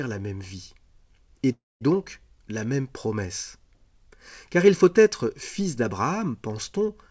la même vie. Et donc, la même promesse. Car il faut être fils d'Abraham, pense-t-on,